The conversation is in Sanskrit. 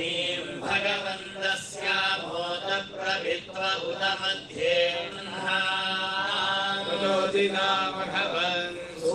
प्रवित्वस्य